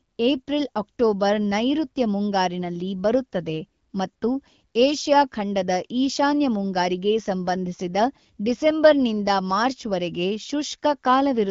April October ನೈಋತ್ಯ ಮುಂಗಾರಿನಲ್ಲಿ ಬರುತ್ತದೆ ಮತ್ತು ಏಷ್ಯಾ ಖಂಡದ ಈಶಾನ್ಯ ಮುಂಗಾರಿಗೆ ಸಂಬಂಧಿಸಿದ ಡಿಸೆಂಬರ್‌ನಿಂದ ಮಾರ್ಚ್‌ವರೆಗೆ ಶುಷ್ಕ ಕಾಲವಿರುತ್ತದೆ.